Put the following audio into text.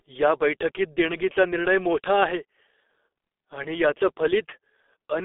या बैठकीत देणगीचा निर्णय मोठा आहे आणि याचं फलित